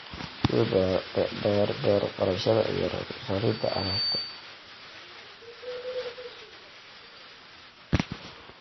sida beero falashada iyo rarida alaabta.